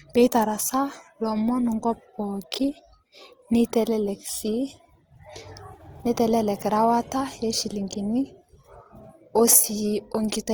Pitarasaa lomon nkop pooki peitelek si nitelelek rewata ochilingini we enkirewara